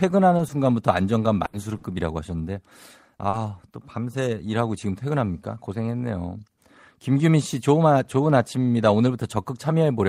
퇴근하는 순간부터 안정감 만수르급이라고 하셨는데, 아, 또 밤새 일하고 지금 퇴근합니까? 고생했네요. 김규민 씨 좋은, 아, 좋은 아침입니다. 오늘부터 적극 참여해